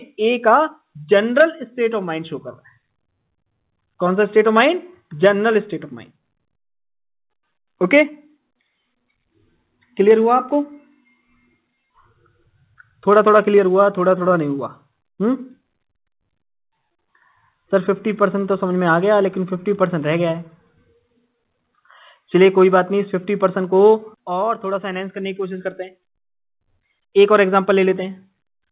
ए का general state of mind show कर रहा है कौन सा state of mind general state of mind okay clear हुआ आपको थोड़ा थोड़ा क्लियर हुआ थोड़ा थोड़ा नहीं हुआ हम्म सर फिफ्टी परसेंट तो समझ में आ गया लेकिन फिफ्टी परसेंट रह गया है चलिए कोई बात नहीं इस फिफ्टी परसेंट को और थोड़ा सा एनहेंस करने की कोशिश करते हैं एक और एग्जाम्पल ले लेते हैं